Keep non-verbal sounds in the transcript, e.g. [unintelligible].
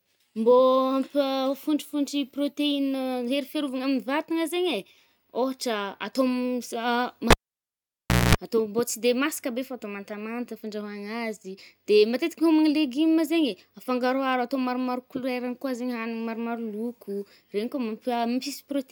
Mbô hampa- [hesitation] fôntrifôntry i protéine hery fiarovagna amy vatagna zaigny e, ôhatra atô [hesitation] [unintelligible] atô mbô tsy de masaka be fô atô mantamanta fandraôgna azy i, de matetiky hômagna légume zaigny e, afangaroharo atô maromaro couleur-any koà zaigny hanigny maromaro loko. Regny koà mampa-mampisy